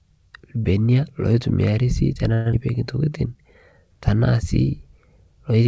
lbenia loitumiari sii apik ntokitin tanaa sii